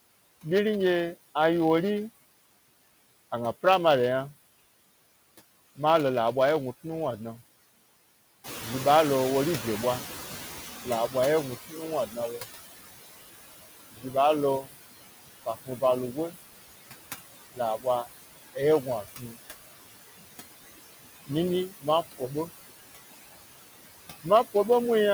ɓyiri nɗye a yi wori agna primary yna ma lo la ɓwaye gnu tnuwni dna, zhi ɓa lo wori bye ɓwa la ɓwa ye gnu tnuwni dnalo zhi ɓa lo pa kpmi ba lugoi la ɓwa eye gnuatnu nini ma po ɓe, ma po ɓe muhni yna